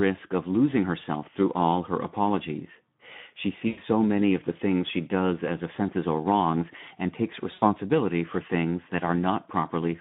risk of losing herself through all her apologies. She sees so many of the things she does as offenses or wrongs and takes responsibility for things that are not properly